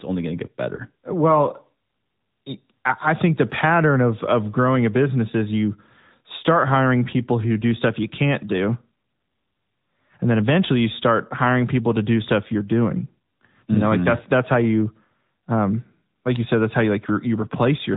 only going to get better. Well, I think the pattern of of growing a business is you start hiring people who do stuff you can't do. And then eventually you start hiring people to do stuff you're doing. You mm-hmm. know, like mm-hmm. that's that's how you um like you said that's how you like re- you replace